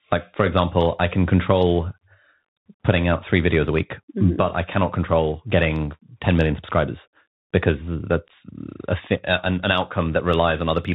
Like, for example, I can control putting out three videos a week, mm-hmm. but I cannot control getting 10 million subscribers because that's a th- an, an, outcome that relies on other